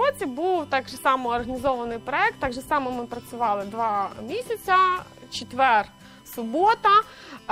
році був так же само організований проект. Так же само ми працювали два місяці, четвер, субота.